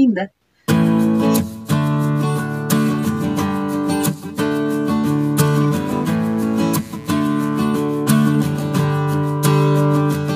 linda?